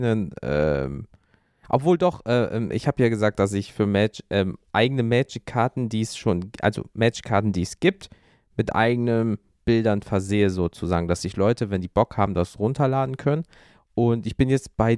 Ähm, obwohl doch, äh, ähm, ich habe ja gesagt, dass ich für Mag ähm, eigene Magic-Karten, die es schon, also Magic-Karten, die es gibt, mit eigenen Bildern versehe sozusagen, dass sich Leute, wenn die Bock haben, das runterladen können. Und ich bin jetzt bei